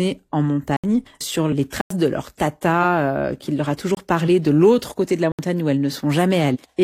en montagne, sur les traces de leur tata, euh, qui leur a toujours parlé de l'autre côté de la montagne où elles ne sont jamais allées. Et